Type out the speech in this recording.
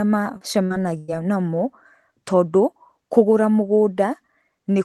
macemanagia namo. Tondũ, kũgũra mũgũnda nĩ